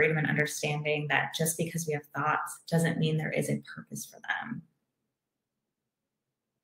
freedom and understanding that just because we have thoughts doesn't mean there is a purpose for them.